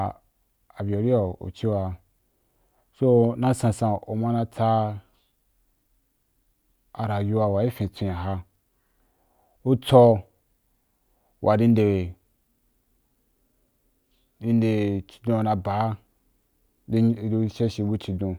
a be a ri a u ci yo a, so na sansan umana tsa arayuwa wa i fin twen a ha u tsau wa ri nde ri nde chidon wa una ba ri shea shi bu chidon